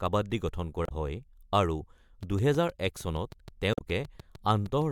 কাবাদ্দী গঠন কৰা হয় আৰু ২০০১ চনত তেওঁলোকে